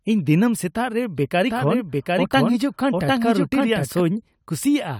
ᱤᱧ ᱫᱤᱱᱟᱹᱢ ᱥᱮᱛᱟᱜ ᱨᱮ ᱵᱮᱠᱟᱨᱤ ᱠᱷᱚᱱ ᱚᱴᱟᱝ ᱦᱤᱡᱩᱜ ᱠᱟᱱ ᱴᱟᱴᱠᱟ ᱨᱩᱴᱤ ᱨᱮᱭᱟᱜ ᱥᱚᱧ ᱠᱩᱥᱤᱭᱟᱜᱼᱟ